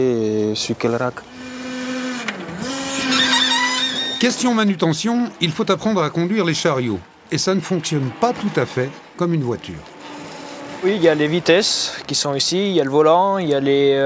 allée et sur quel rack. Question manutention, il faut apprendre à conduire les chariots. Et ça ne fonctionne pas tout à fait comme une voiture. Oui, il y a les vitesses qui sont ici, il y a le volant, il y a les,